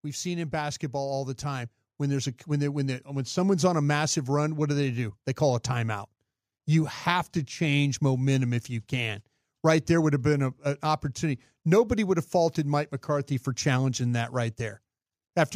We've seen in basketball all the time when there's a when they, when they, when someone's on a massive run, what do they do? They call a timeout. You have to change momentum if you can. Right there would have been a, an opportunity. Nobody would have faulted Mike McCarthy for challenging that right there after